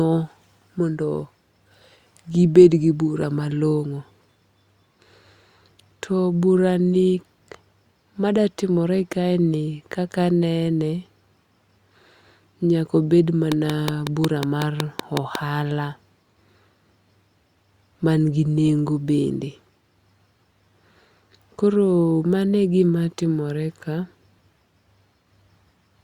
mondo gibed gi bura malong'o. To bura ni madatimore kae ni kakanene, nyakobed mana bura mar ohala man gi nengo bende. Koro mano e gima timore ka.